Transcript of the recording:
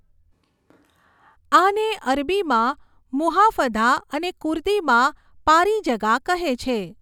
આને અરબીમાં મુહાફધા અને કુર્દીમાં પારિજગા કહે છે.